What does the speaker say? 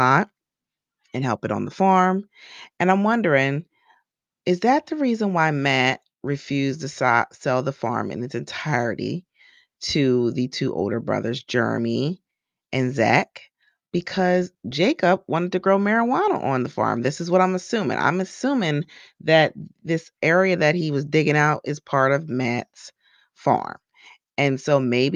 lot and helping on the farm. And I'm wondering, is that the reason why Matt refused to sell the farm in its entirety to the two older brothers, Jeremy and Zach? Because Jacob wanted to grow marijuana on the farm. This is what I'm assuming. I'm assuming that this area that he was digging out is part of Matt's farm. And so maybe